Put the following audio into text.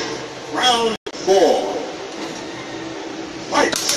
four.